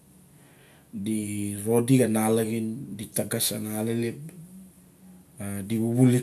di rodik a nalaxa, di tagas na a alelep e di vuvulik